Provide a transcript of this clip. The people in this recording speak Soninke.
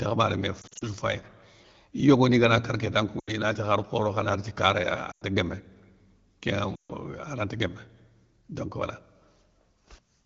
intakhe ma réméssou fayini, iyogoni ngana kar kéta nkounŋa inati khar khoro khana riti karaya anta guémé, kénŋa aranta guémé donc wala.